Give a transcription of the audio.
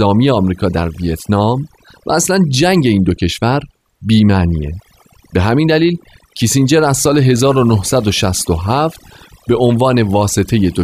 نظامی آمریکا در ویتنام و اصلا جنگ این دو کشور بیمعنیه به همین دلیل کیسینجر از سال 1967 به عنوان واسطه دو